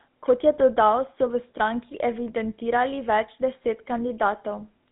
Kot je dodal, so v stranki evidentirali več deset kandidatov.